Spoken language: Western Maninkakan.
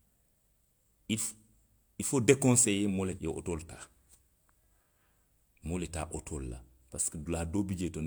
ifu, ili foo dekonseyee moolu ye i ye otoolu taa. Moolu ye taa otoolu la parisiko dulaa doolu bi jee to